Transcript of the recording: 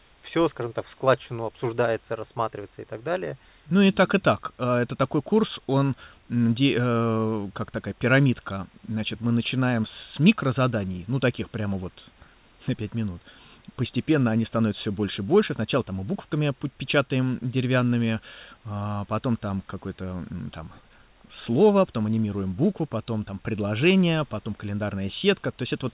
все, скажем так, в складчину обсуждается, рассматривается и так далее. Ну и так, и так. Э, это такой курс, он э, как такая пирамидка. Значит, мы начинаем с микрозаданий, ну, таких прямо вот на 5 минут. Постепенно они становятся все больше и больше. Сначала там мы буквами печатаем деревянными, а, потом там какой-то там слово, а потом анимируем букву, потом там предложение, потом календарная сетка. То есть это вот